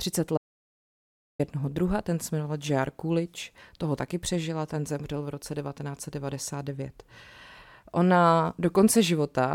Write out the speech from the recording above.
30 jednoho druha, ten se jmenoval J.R. Coolidge, toho taky přežila, ten zemřel v roce 1999. Ona do konce života